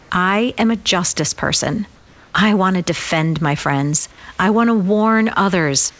I am a justice person. I want to defend my friends, I want to warn others.